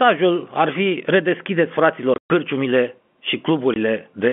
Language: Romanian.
Mesajul ar fi redeschideți fraților cârciumile și cluburile de